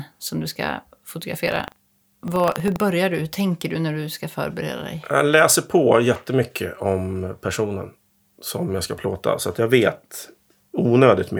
som du ska fotografera. Vad, hur börjar du? Hur tänker du när du ska förbereda dig? Jag läser på jättemycket om personen som jag ska plåta. Så att jag vet onödigt